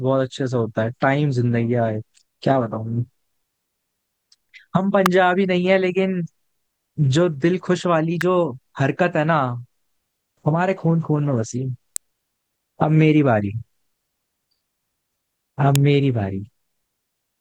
बहुत अच्छे से होता है टाइम जिंदगी है क्या बताऊं हम पंजाबी नहीं है लेकिन जो दिल खुश वाली जो हरकत है ना हमारे खून खून में बसी अब मेरी बारी अब मेरी बारी